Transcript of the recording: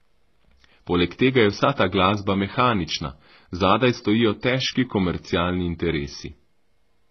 Poleg tega je vsa ta glasba mehanična, zadaj stojijo težki komercialni interesi.